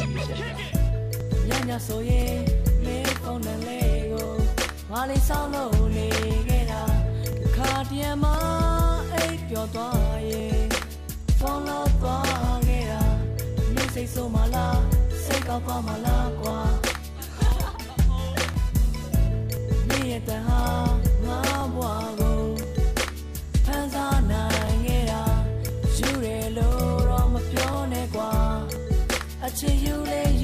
ပ်ပြီးချက်ညညဆိုရင်မင်းဖုန်းနဲ့လေးကိုငါလေးဆောင်လို့နေခဲ့တာတရမအိပ်ပျော်သွားရင်ပေါလို့သွားခဲ့တာမင်းစိတ်ဆိုးမလားစိတ်ကောက်ပါမလားကွာမင်းရဲ့တဟာငါ့ဘဝကိုဖန်ဆာနိုင်ခဲ့တာယူတယ်လို့တော့မပြောနဲ့ကွာအချစ်ယူ